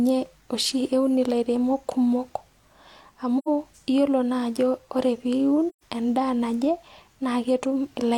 ninye oshi eun illairemok kumok amuu iyiolo naa ajo ore piun endaa naje naa ketum